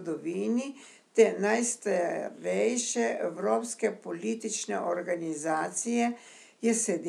zgodovini te najstarejše evropske politične organizacije je